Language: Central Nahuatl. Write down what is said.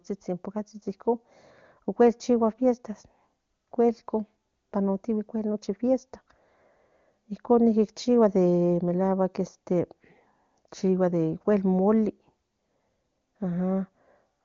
pipiltontsitsin ocuel panotigue nuchi fiestas de melacuatl chigua de molí ajam